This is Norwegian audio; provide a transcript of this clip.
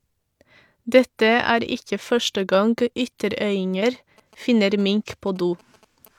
Dette er ikke første gang ytterøyinger finner mink på do.